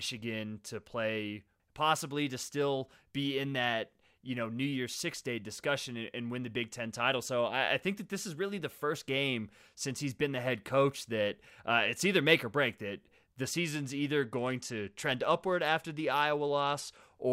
Michigan to play, possibly to still be in that you know New Year's Six Day discussion and, and win the Big Ten title. So I, I, think that this is really the first game since he's been the head coach that uh, it's either make or break. That the season's either going to trend upward after the Iowa loss,